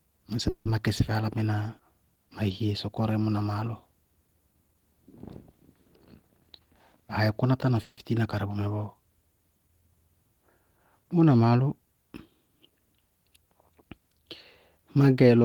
Ñŋ dɩ má kɛsɩ fɛ álámɩná ma hiiye sɔkɔrɛ mʋ na ma álʋ, ayí kʋná tána fitiina karɩ bʋmɛ bɔɔ, mʋ na ma álʋ, má gɛ yá í lɔ